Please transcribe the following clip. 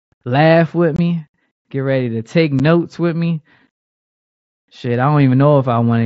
laugh with me. Get ready to take notes with me. Shit, I don't even know if I want